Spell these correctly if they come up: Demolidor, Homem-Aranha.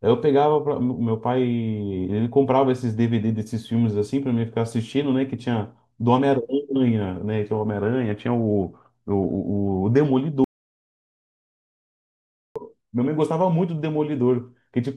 eu pegava, pra, o meu pai, ele comprava esses DVD desses filmes assim pra mim ficar assistindo, né? Que tinha do Homem-Aranha, né? Tinha o Homem-Aranha, tinha o, o, o, o Demolidor minha mãe gostava muito do Demolidor, que tipo,